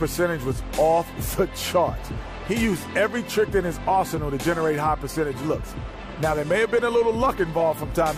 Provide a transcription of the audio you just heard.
percentage was off the charts. He used every trick in his arsenal to generate high percentage looks. Now, there may have been a little luck involved from time